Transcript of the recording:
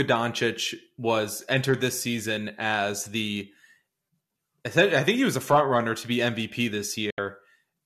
Doncic was entered this season as the I think he was a front runner to be MVP this year